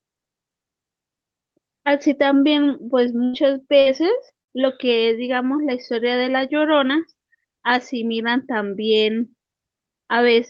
Así también, pues muchas veces lo que es, digamos, la historia de la Llorona, asimilan también a veces